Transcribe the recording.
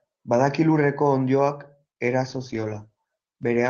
Badaki lurreko onddoak eraso ziola, bere